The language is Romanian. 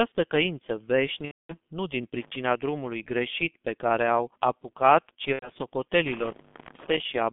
căință veșnică, nu din pricina drumului greșit pe care au apucat, ci a socotelilor și a